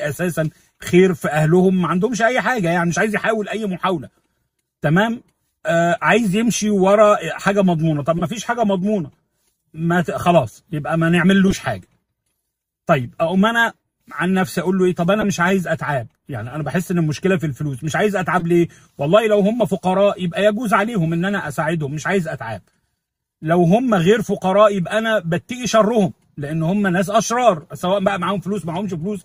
اساسا خير في اهلهم ما عندهمش اي حاجه يعني مش عايز يحاول اي محاوله تمام آه عايز يمشي ورا حاجه مضمونه طب ما فيش حاجه مضمونه ما ت... خلاص يبقى ما نعملوش حاجه طيب اقوم انا عن نفسي اقول له ايه طب انا مش عايز اتعاب يعني انا بحس ان المشكله في الفلوس مش عايز اتعب ليه والله لو هم فقراء يبقى يجوز عليهم ان انا اساعدهم مش عايز اتعاب لو هم غير فقراء يبقى انا بتقي شرهم لان هم ناس اشرار سواء بقى معاهم فلوس معاهمش فلوس